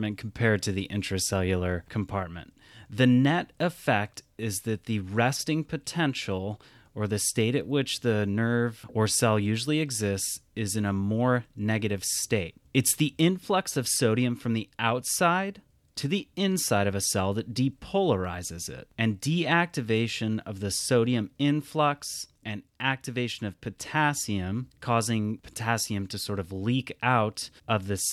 compared to the intracellular compartment. The net effect is that the resting potential or the state at which the nerve or cell usually exists is in a more negative state. It's the influx of sodium from the outside to the inside of a cell that depolarizes it, and deactivation of the sodium influx and activation of potassium, causing potassium to sort of leak out of the